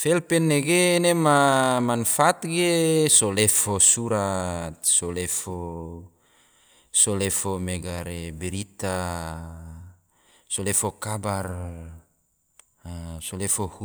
Felpen nege ene ma manfaat ge, so lefo surat, so lefo mega re berita, so lefo kabar, so lefo